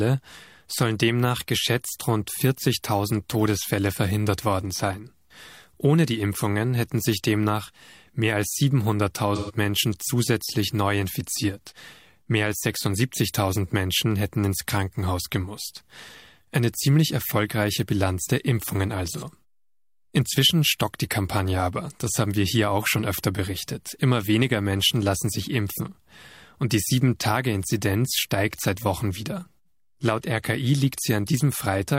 sollen demnach geschätzt rund 40.000 Todesfälle verhindert worden sein. Ohne die Impfungen hätten sich demnach mehr als 700.000 Menschen zusätzlich neu infiziert. Mehr als 76.000 Menschen hätten ins Krankenhaus gemusst. Eine ziemlich erfolgreiche Bilanz der Impfungen also. Inzwischen stockt die Kampagne aber, das haben wir hier auch schon öfter berichtet. Immer weniger Menschen lassen sich impfen. Und die Sieben-Tage-Inzidenz steigt seit Wochen wieder. Laut RKI liegt sie an diesem Freitag